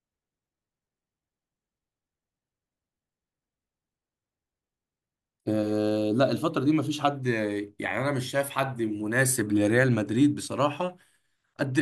آه لا الفترة دي مفيش حد يعني أنا مش شايف حد مناسب لريال مدريد بصراحة قد